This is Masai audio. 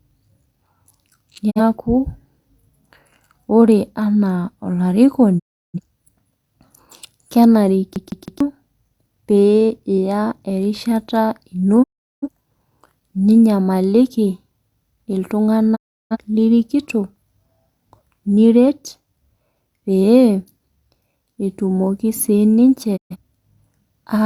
neaku ore ena olarikoni kenarikino piya erishata ino ninyamalliku ltunganak niret petumoki sinche